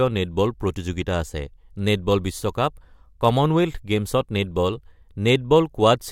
netball প্ৰতিযোগিতা আছে; netball বিশ্বকাপ, কমনৱেলথ গেমছত নেটবল, নেটবল কোৱাড